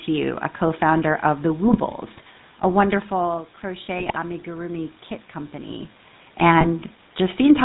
Tiu, a co-founder of the Woobles, a wonderful crochet amigurumi kit company. And Justine